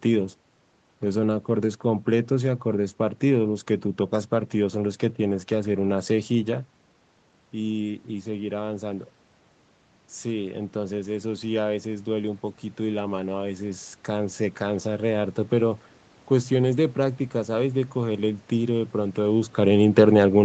partidos. Esos son acordes completos y acordes partidos. Los que tú tocas partidos son los que tienes que hacer una cejilla y, y seguir avanzando. Sí, entonces eso sí a veces duele un poquito y la mano a veces can- se cansa re harto, pero cuestiones de práctica, ¿sabes? De cogerle el tiro, de pronto de buscar en internet alguna